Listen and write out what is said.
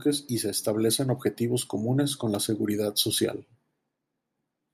bloques y se establecen objetivos comunes con la Seguridad Social.